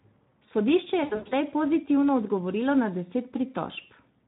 Sodišče je doslej pozitivno odgovorilo na deset pritožb.